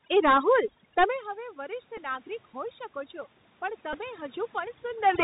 એ રાહુલ, તમે હવે વરિષ્ઠ નાગરિક હોઈ શકો છો, પણ તમે હજુ પણ સુંદર